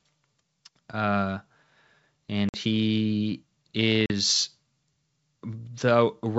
uh, and he is the